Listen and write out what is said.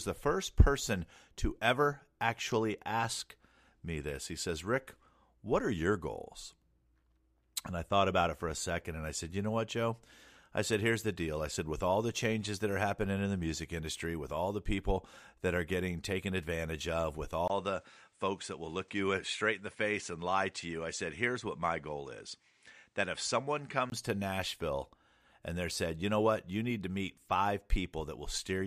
the first person to ever actually ask me this. He says, Rick, what are your goals? And I thought about it for a second and I said, you know what, Joe? I said, here's the deal. I said, with all the changes that are happening in the music industry, with all the people that are getting taken advantage of, with all the folks that will look you straight in the face and lie to you, I said, here's what my goal is that if someone comes to Nashville and they're said, you know what, you need to meet five people that will steer